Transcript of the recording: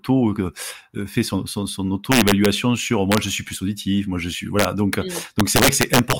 auto euh, fait son, son, auto-évaluation sur moi je suis plus auditif, moi je suis voilà. Donc donc c'est vrai que c'est important